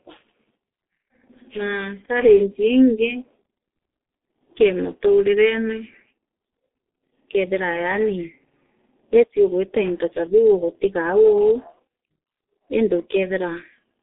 naa challenge iingi kii muturirone ukenthira yaani yes ugwiita into ja biu ugutigaau uu indi ukethira